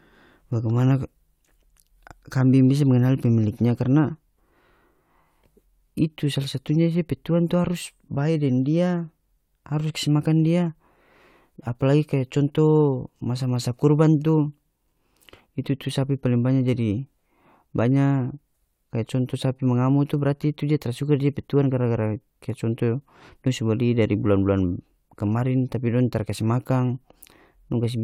Bagimana kambing bisa mengenal pemiliknya karna itu sala satunya dia pe tuang tu harus bae deng dia harus kas makan dia apalagi kaya contoh masa-masa kurban tu itu tu sapi paling banya jadi banya kaya contoh sapi mangamo tu berati itu dia tara suka di dia pe tuang gara-gara kaya contoh tong so bali dari bulan-bulan kamarin tapi dong tara kase makan dong kase